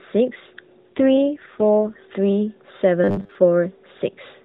six three four three seven four six